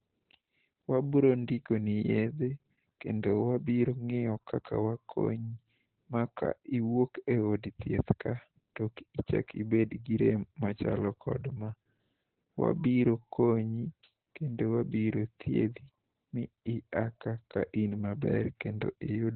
Wabrondikoni yedhe kendo wabrong'iyo kaka wakonyi ma ka iwuok e od thieth ka to ok ichak ibed gi rem machalo kod kama. Wabiro konyi kendo wabirothiedhi mi ia ka kain maber kendo iyudo